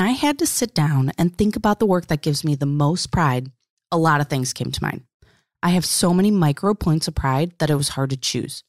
I had to sit down and think about the work that gives me the most pride, a lot of things came to mind. I have so many micro points of pride that it was hard to choose,